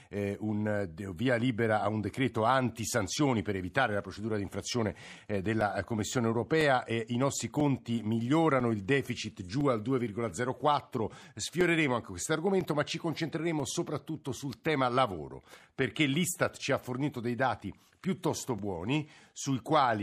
eh, un, via libera a un decreto antisanzioni per evitare la procedura di infrazione eh, della eh, Commissione europea. I nostri conti migliorano, il deficit giù al 2,04. Sfioreremo anche questo argomento, ma ci concentreremo soprattutto sul tema lavoro, perché l'Istat ci ha fornito dei dati piuttosto buoni sui quali quali